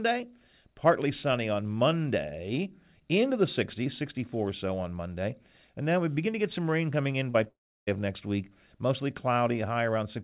partly sunny on Monday, into the 60s, 64 or so on Monday. And then we begin to get some rain coming in by of next week. Mostly cloudy, high around